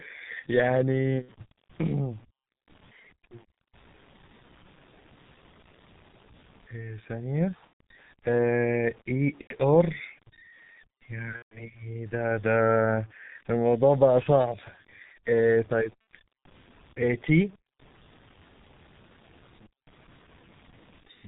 يعني آه... ثانية آه... اي ار يعني ده ده الموضوع بقى صعب آه... طيب آه... تي